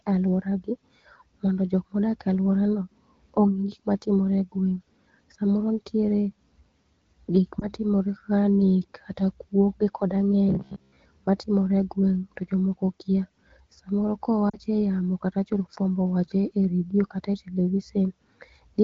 e aluoragi, mondo jok ma odak e aluorano ong'e gik matimore e piny. Samoro nitiere gik matimore kaka nek kata kuo gi kod ang'enge matimore e gweng' to jomoko kia. Gimoro kowache eyamo kata ka jofuambo owache e televisen dhi